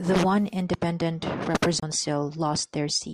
The one independent represented council lost their seat.